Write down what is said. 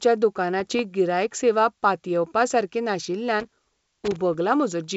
दुकानाची गिरायक सेवा पातयेवपासारकी नाशिल्ल्यान उबगला म्हजो जीव.